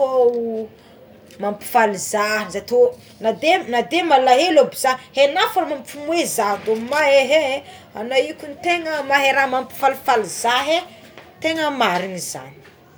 fogna mapifaly za za tô na de na de malahelo ary za egnao fogna mampimoe zah tô mahe anao io ko tegna mahay raha mapifalifaly za hé tegna marigna zagny.